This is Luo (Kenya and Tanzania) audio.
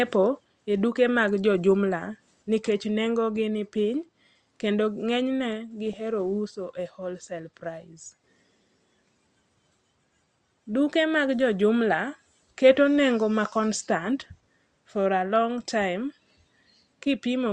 ng'iepo e duke mag jo jumla nikech nengo gi ni piny kendo ng'enyne giero uso e wholesale price. Duke mag jo jumla keto nengo ma constant for a long time kipimo